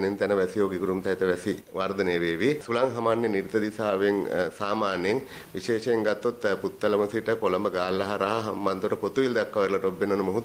තැන වැසියෝ ගිගුරුම් ඇත වැසි වර්ධනය වේවි. සුළං හමන්නේ නිර්ත දිසාාවෙන් සාමාන්‍යෙන් විශේෂයෙන් ගත්තොත් පුත්තලම සිට කොළඹ ගල්ල හරහා හම්බන්තොට පොතුවිල් දක්වරල ඔබ්බෙන මුහුදු